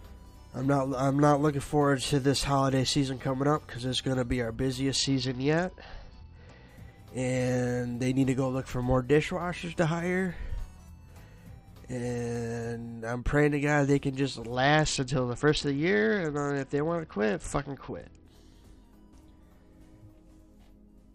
I'm not I'm not looking forward to this holiday season coming up because it's going to be our busiest season yet, and they need to go look for more dishwashers to hire. And I'm praying to God they can just last until the first of the year, and then if they want to quit, fucking quit.